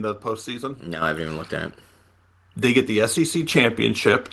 the postseason? No, I haven't even looked at it. They get the SEC championship